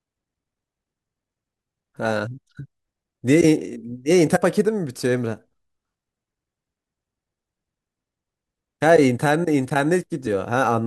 He. Niye, niye internet paketi mi bitiyor Emre? Ha internet internet gidiyor. Ha